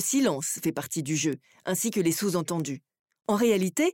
silence fait partie du jeu, ainsi que les sous-entendus. En réalité,